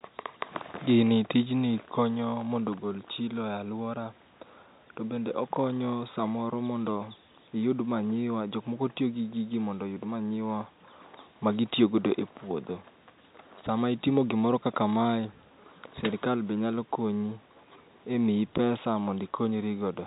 Gini tijni konyo mondo ogol chilo e alwora. To bende okonyo samoro mondo iyud manyiwa, jokmoko tiyo gi gigi mondo oyud manyiwa ma gitiyogodo e puodho. Sama itimo gimoro kaka mae, sirikal be nyalo konyi e miyi pesa mondikonyri godo.